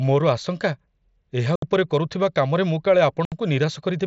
ମୋର ଆଶଙ୍କା, ଏହା ଉପରେ କରୁଥିବା କାମରେ ମୁଁ କାଳେ ଆପଣଙ୍କୁ ନିରାଶ କରିଦେବି।